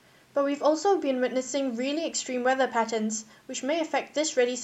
but we've also been witnessing really extreme weather patterns which may affect this ready